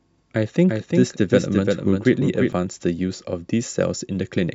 I think this development will greatly advance the use of these cells in the clinic